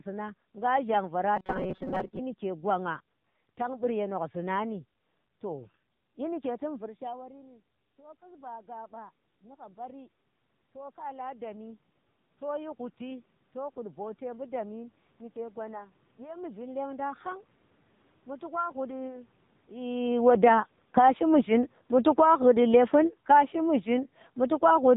nga shong va ra tanyi llunar kyi nike tang burye nohzhi nani to kyi nike tum vur sawari ni, to kus ba ghaba nina bari to kala dani nike gwana. kye muzhin lendang hang bu to ka hud woda kashi muzhim bu to ka hud leafun kashi muzhim, bu to ka hud